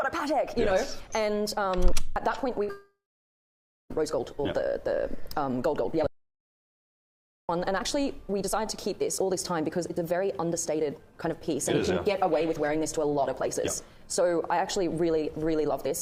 got a Patek, you yes. know. And um, that point, we rose gold or the, the um, gold gold, yellow one, and actually, we decided to keep this all this time because it's a very understated kind of piece, and it you is, can yeah. get away with wearing this to a lot of places. So I actually really, really love this,